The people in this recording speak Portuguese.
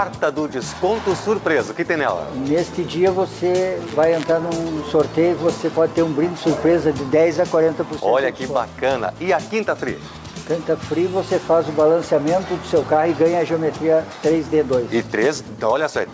quarta do desconto surpresa. O que tem nela? Neste dia você vai entrar num sorteio e você pode ter um brinde surpresa de 10 a 40%. Olha que bacana. E a quinta free? Quinta Free, você faz o balanceamento do seu carro e ganha a geometria 3D2. E 3, olha só, é